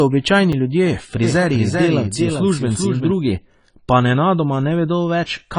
običajni ljudje, frizerji, delavci, uslužbenci in drugi, pa nenadoma ne vedo več,